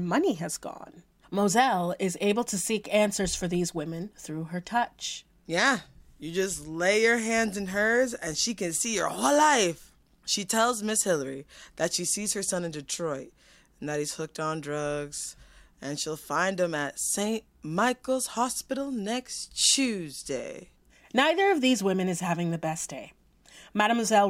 money has gone. Moselle is able to seek answers for these women through her touch. Yeah, you just lay your hands in hers and she can see your whole life. She tells Miss Hillary that she sees her son in Detroit and that he's hooked on drugs and she'll find him at St. Michael's Hospital next Tuesday. Neither of these women is having the best day. Mademoiselle